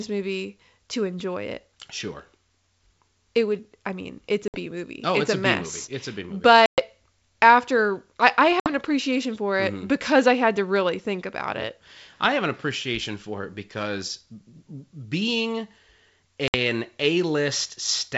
this movie to enjoy it, sure, it would. I mean, it's a B movie. Oh, it's, it's a, a mess. Movie. It's a B movie. But after I, I have appreciation for it mm-hmm. because I had to really think about it. I have an appreciation for it because being an A-list